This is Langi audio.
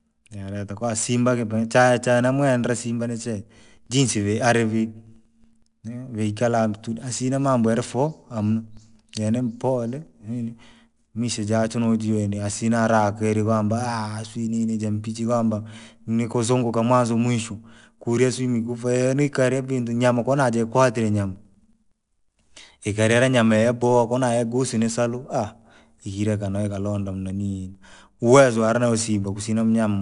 Creta kwa simba kipe chachwi namwendera samba ni chee, jinsi vere ari vii, vekala tuku asina mambo yarifoo amuna, yeye ni mpole. Misha jachwe nojio ende asina haraka eri kwamba sijui nini jampichi kwamba, nikuzunguka mwanza mwisho, kuria sijui mikufaa yani ikaria kintu nyama konaa jeikwatiri nyama. Ikarire nyama yaboha konaa yaguswa nisahuu, irekaa nayo ikalondaa nanii, uwezo are nao samba kusina mnyama